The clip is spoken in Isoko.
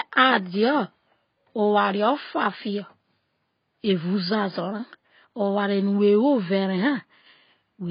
add oware ofa fiho uzazo oware lo who vere he